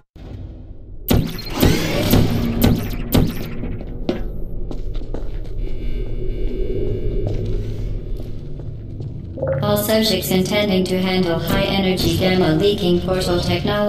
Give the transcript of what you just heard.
subjects intending to handle high-energy gamma-leaking portal technology